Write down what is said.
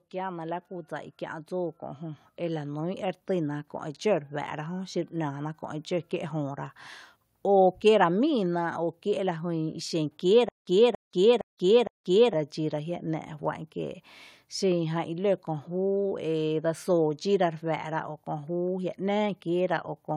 dsokiana la kú dsa i kiá’ dsoo kö’ jö ela nún ere týna köö e dxǿ xinu ‘naa ná köö e dxǿ kie’ jööra o kieera míi ná o kié’ lajyn ixen kieera dxíra ajia’ ´na’ jua’n kie’ xen jan i lǿ köö júu edse soo dxíra re juⱥⱥ ra o Köö júu eajia’ ‘naa kieera, köö